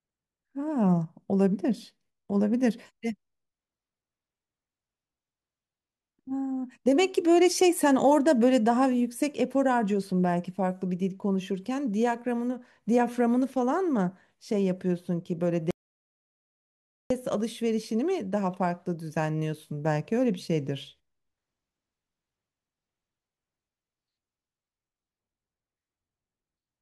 Ha, olabilir. Olabilir. E, Ha, Demek ki böyle şey sen orada böyle daha yüksek efor harcıyorsun belki farklı bir dil konuşurken diyaframını diyaframını falan mı şey yapıyorsun ki böyle nefes alışverişini mi daha farklı düzenliyorsun belki öyle bir şeydir.